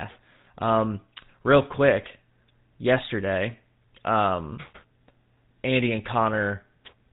um, real quick, yesterday, um, Andy and Connor